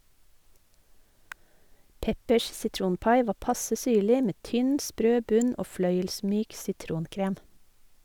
Peppers sitronpai var passe syrlig, med tynn, sprø bunn og fløyelsmyk sitronkrem.